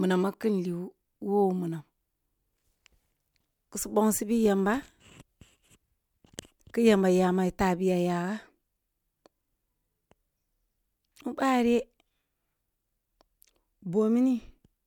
minam ma kari li who munam, su bonsi bi yam ba ki yamba ya ma tabiya yaga mu ɓari boh mini